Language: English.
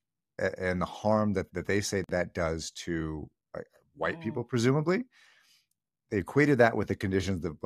and the harm that, that they say that does to uh, white hmm. people, presumably. They equated that with the conditions that